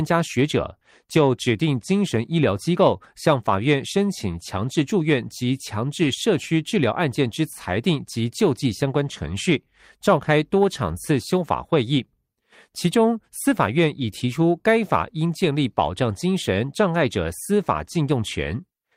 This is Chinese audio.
家学者，就指定精神医疗机构向法院申请强制住院及强制社区治疗案件之裁定及救济相关程序，召开多场次修法会议。其中，司法院已提出该法应建立保障精神障碍者司法禁用权